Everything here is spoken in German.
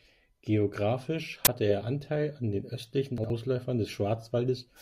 Geografisch hatte er Anteil an den östlichen Ausläufern des Schwarzwalds